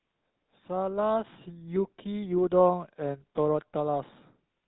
Salsa's Yaki Udon and Tortillas